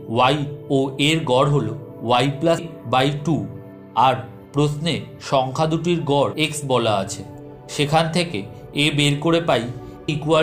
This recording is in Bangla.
ওয়াই ও এর গড় হল ওয়াই প্লাস বাই টু আর প্রশ্নে সংখ্যা দুটির গড় এক্স বলা আছে সেখান থেকে এ বের করে পাই ইকুয়াল